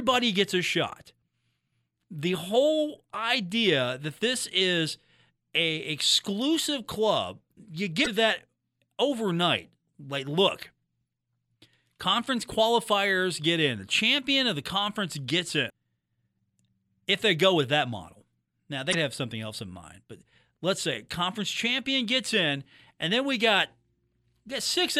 Everybody gets a shot. The whole idea that this is a exclusive club, you get of that overnight. Like look, conference qualifiers get in. The champion of the conference gets in. If they go with that model now they could have something else in mind, but let's say conference champion gets in, and then we got we got six